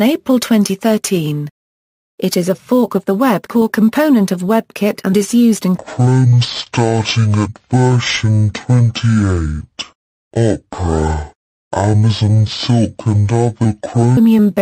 April 2013. It is a fork of the WebCore component of WebKit and is used in Chrome starting at version 28, Opera. Amazon Silk and other Chromium-based